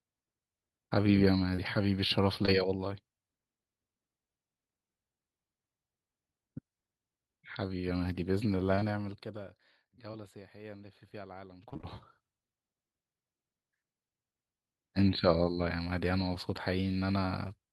حبيبي يا مهدي حبيبي الشرف ليا والله حبيبي يا مهدي بإذن الله نعمل كده جولة سياحية نلف فيها العالم كله إن شاء الله يا مهدي أنا مبسوط حقيقي إن أنا